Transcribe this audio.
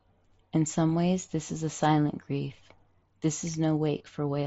In some ways this is a silent grief, this is no wake for